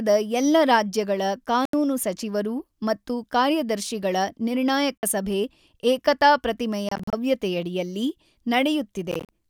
ಎಲ್ಲರಾಜ್ಯಗಳ ಕಾನೂನು ಸಚಿವರು ಮತ್ತು ಕಾರ್ಯದರ್ಶಿಗಳ ನಿರ್ಣಾಯಕ ಸಭೆ ಏಕತಾ ಪ್ರತಿಮೆಯ ಭವ್ಯತೆಯಡಿಯಲ್ಲಿ ನಡೆಯುತ್ತಿದೆ